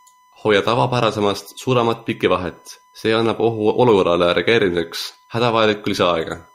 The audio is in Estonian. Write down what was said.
Hoia tavapärasemast suuremat pikivahet, see annab ohuolukorrale reageerimiseks hädavajalikku lisaaega.